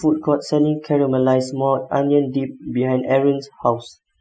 Food Court Selling Caramelized Maui Onion Dip behind Arron's House